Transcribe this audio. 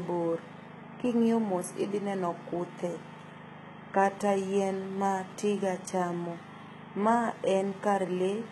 bor. King'iyo mos idhineno kuthe kata yien ma tiga chamo. Ma en kar lee